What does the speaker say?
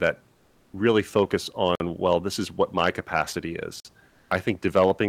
that really focus on, well, this is what my capacity is. I think developing